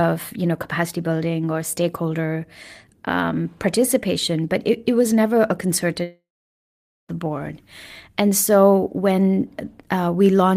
of you know capacity building or stakeholder um, participation, but it, it, was never a concerted the board. And so when uh, we launched